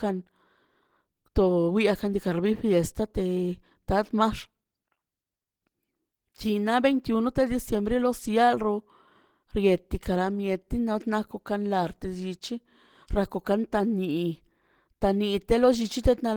kan to wiaakaꞌ rikar fiesta te kar max chin naꞌ veitiuno de diciembre lo sierro rieti kara mieti no naꞌ ko ka lark llichi rako ka nako kantinii lollchite ḻa